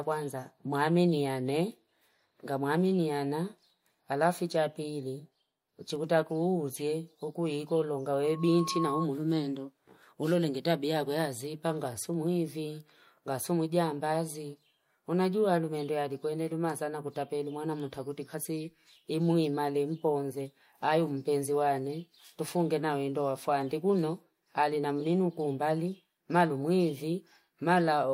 kwanza maanenye ane ngamau aminia alafu ikapili ichitakiwe uuse ukuikolo ngawe binti na umwenendo bora ninge tabia gaze ipanga simwivi nga sumuijambazi unajua ndio alikwene kutapeli mana mutakuti kasi imuimali mponze au mpenzi wane tufunge naye ndoa fantikuno awena mlilu kombali nalumwivi, nala